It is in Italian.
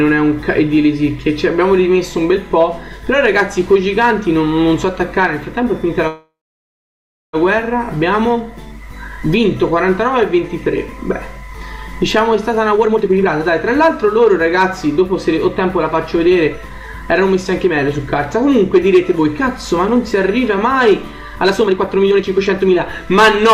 non è un ca- e di lesi che ci abbiamo rimesso un bel po' Però ragazzi con i giganti non, non so attaccare, nel frattempo è finita la guerra, abbiamo vinto 49 e 23. Beh, diciamo è stata una war molto equilibrata. Dai, tra l'altro loro ragazzi, dopo se ho tempo la faccio vedere, erano messi anche meglio su carta. Comunque direte voi, cazzo, ma non si arriva mai alla somma di 4.500.000. Ma no